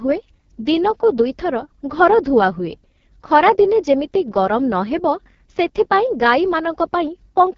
ହୁଏ, ଦିନକୁ ଦୁଇଥର ଘର ଧୁଆ ହୁଏ, ଖରା ଦିନେ ଯେମିତି ଗରମ ନହେବ ସେଥିପାଇଁ ଗାଈମାନଙ୍କ ପାଇଁ ପଙ୍ଖା